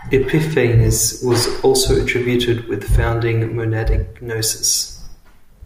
Epiphanes was also attributed with founding Monadic Gnosis.